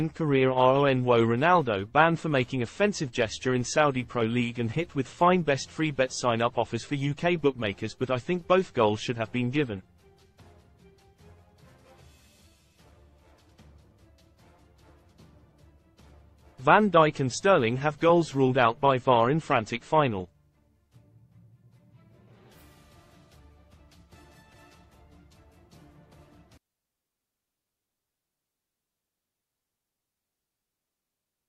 end career RONWO Ronaldo ban for making offensive gesture in Saudi Pro League and hit with fine best free bet sign-up offers for UK bookmakers but I think both goals should have been given. Van Dijk and Sterling have goals ruled out by VAR in frantic final.